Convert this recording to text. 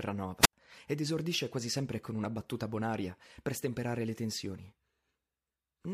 terranova, ed esordisce quasi sempre con una battuta bonaria per stemperare le tensioni. Non